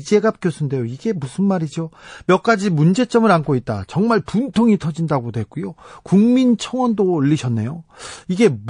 이재갑 교수인데요. 이게 무슨 말이죠? 몇 가지 문제점을 안고 있다. 정말 분통이 터진다고 됐고요. 국민청원도 올리셨네요. 이게